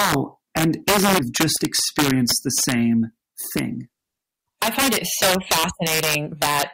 Oh, and isn't we've just experienced the same thing? I find it so fascinating that